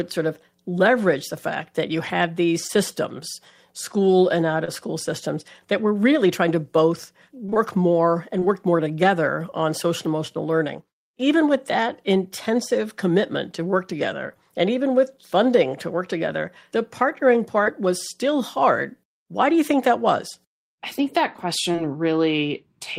sort of leverage the fact that you have these systems, school and out of school systems, that were really trying to both work more and work more together on social emotional learning. Even with that intensive commitment to work together, and even with funding to work together, the partnering part was still hard. Why do you think that was? I think that question really